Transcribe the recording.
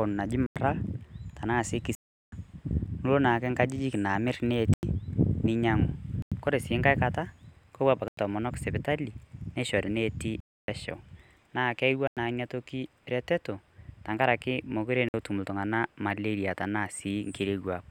naji maara tana sii niloo naake nkajijik namiir neeti ninyang'u. Kore sii nkaai nkaata koo apake ntomonok sipitali neishori neeti peshaau. Naa keyeua naa enia ntoki reteto tang'araki mekoree naa otum iltung'ana malerie tanaa sii nkirewua